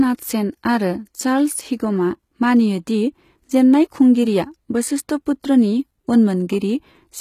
नाथ सेन आरो चार्ल्स हिगमआ मानियो दि जेन्नाय खुंगिरिया बशिष्ठपुत्रनि उनमोनगिरि